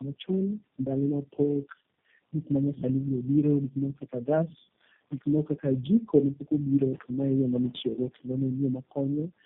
chon ndalo mapok gik manyasani gi obiro, gik moko kaka gas, gik moko kaka jiko ne pok obiro to ma e yo mane itiyo go kendo ne en yo makonyo